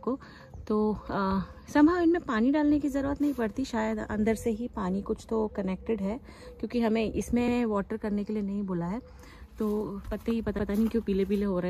आपको तो संभाव इनमें पानी डालने की ज़रूरत नहीं पड़ती शायद अंदर से ही पानी कुछ तो कनेक्टेड है क्योंकि हमें इसमें वाटर करने के लिए नहीं बोला है तो पत्ते ही पता नहीं क्यों पीले पीले हो रहे